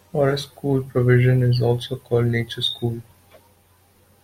Forest school provision is also called "nature schools".